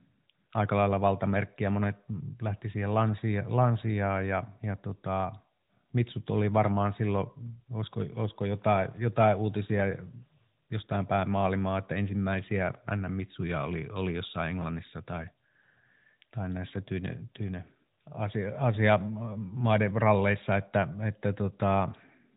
aika lailla valtamerkkiä. Monet lähti siihen lansia, lansiaan ja, ja tota, Mitsut oli varmaan silloin, olisiko, olisiko jotain, jotain uutisia jostain päin maalimaa, että ensimmäisiä NM-mitsuja oli, oli jossain Englannissa tai, tai näissä tyyne, tyyne asia, asia maiden ralleissa, että, että tota,